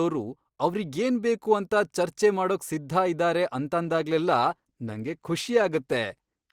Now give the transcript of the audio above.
ಬರೋರು ಅವ್ರಿಗೇನ್ ಬೇಕು ಅಂತ ಚರ್ಚೆ ಮಾಡೋಕ್ ಸಿದ್ಧ ಇದಾರೆ ಅಂತಾಂದಾಗ್ಲೆಲ್ಲ ನಂಗೆ ಖುಷಿಯಾಗತ್ತೆ,